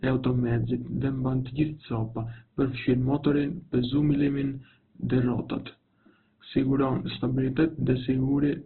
e automjetit dhe mban të gjithë copa, përfshirë motorin, pezullimin dhe rrotat. Siguron stabilitet dhe siguri